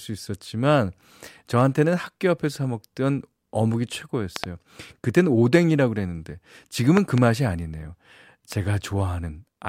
수 있었지만, 저한테는 학교 앞에서 먹던 어묵이 최고였어요. 그땐 오뎅이라고 그랬는데, 지금은 그 맛이 아니네요. 제가 좋아하는